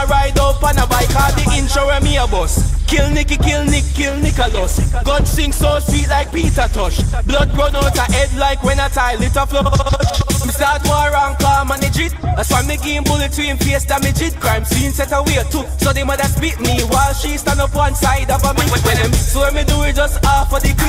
ride up on a bike, all the intro where me a bust. Kill Nicky, kill Nick, kill Nicholas. Gun sing so sweet like Peter Tosh. Blood run out a head like when I tie lit flush. Me start war and car manage it. That's why me game bullet to him face damage it. Crime scene set away too. So the mother spit me while she stand up one side of a me. When them swear me do it just half of the clip.